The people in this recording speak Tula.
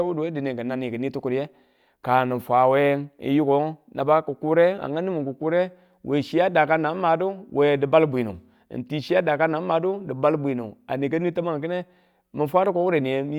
tewuduwe dine ki̱nan ni ki̱ni ti̱kurye, ka ni fwawe yiko naba ki̱kure a nang nimi ki̱kure we chi a dakan nang madu we di̱balbwinu, n chi dakan nin madu we dibal bwinu, ane nwe taman ki̱ne mi fwadu ko wureniye mi